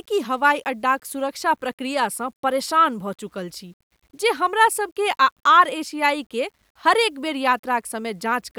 हवाइ अड्डाक सुरक्षा प्रक्रियासँ परेशान भऽ चुकल छी, जे हमरा सभकेँ आ आर एशियाई केँ हरेक बेर यात्राक समय जाँच